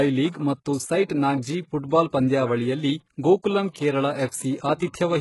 I League ಮತ್ತು Sait Nagjee football ಪಂದ್ಯಾವಳಿಯಲ್ಲಿ Gokulam Kerala FC ಆತಿಥ್ಯ